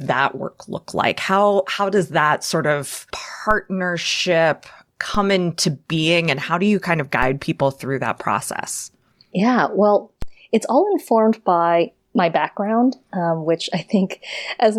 that work look like? How, how does that sort of partnership come into being and how do you kind of guide people through that process? Yeah. Well, it's all informed by my background, um, which I think, as